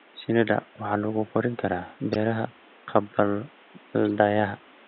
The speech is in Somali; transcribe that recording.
Shinnida waxaa lagu korin karaa beeraha gabbaldayaha.